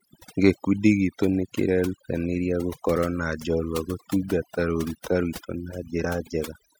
Gĩkundi gitũ nĩkĩrerutanĩria gũkorwo na njorua gũtungata rũruka rwitũ na njĩra njega